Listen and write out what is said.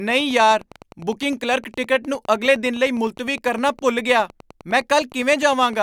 ਨਹੀਂ ਯਾਰ! Booking clerk ticket ਨੂੰ ਅਗਲੇ ਦਿਨ ਲਈ ਮੁਲਤਵੀ ਕਰਨਾ ਭੁੱਲ ਗਿਆ। ਮੈਂ ਕੱਲ੍ਹ ਕਿਵੇਂ ਜਾਵਾਂਗਾ?